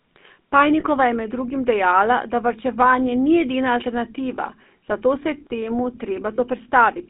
Pajnikova je med drugim dejala, da varčevanje ni edina alternativa, zato se je temu treba zoperstaviti.